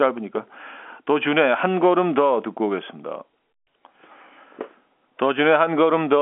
짧으니까. 더 준의 한 걸음 더 듣고 오겠습니다. 더준의 한 걸음